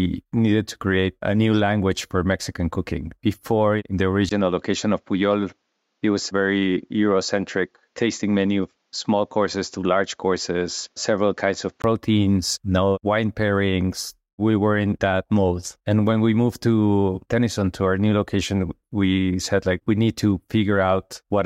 needed to create a new language for Mexican cooking. Before, in the original location of Pujol, it was very Eurocentric tasting menu small courses to large courses, several kinds of proteins, no wine pairings. We were in that mode. And when we moved to Tennyson to our new location, we said like we need to figure out what